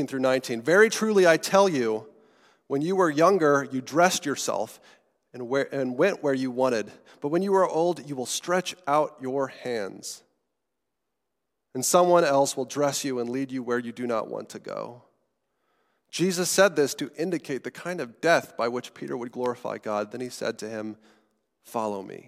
through 19. Very truly, I tell you, when you were younger, you dressed yourself and, where, and went where you wanted. But when you are old, you will stretch out your hands and someone else will dress you and lead you where you do not want to go. Jesus said this to indicate the kind of death by which Peter would glorify God. Then he said to him, Follow me.